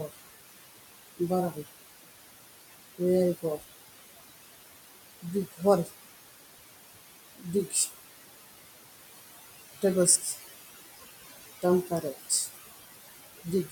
koor, baraxlu, weeru koor, digg, hori, diggi, tëbëski, tamxareet, diggi,